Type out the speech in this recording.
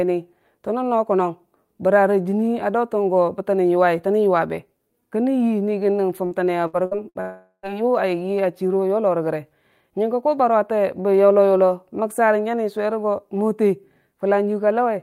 kaini, tənnən no kʊnnang bəra jiini a dautən go tənən yuwai, tənnən yuwabe, kənnan, yi nən fumtəne wa bɨrgəm kayi yuayi chiro yolo rəge yəngə ku barwate bə yolo yolo məksarə nyani swerigo mwote fulla jiyu ka lauwe